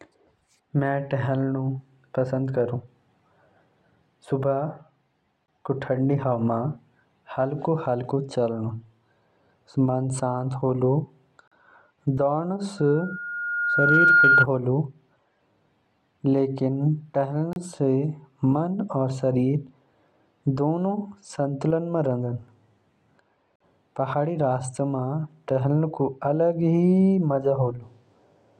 म टहलण पसंद करुँ। सुबह क ठंडी हवा म हल्को-हल्को चलण स मन शांत होलु। दौड़ण स शरीर फिट होलु, लेकिन टहलण स मन और शरीर दोनो संतुलन म रहदु। पहाड़ी रास्ता म टहलण क अलग ही मजा होलु।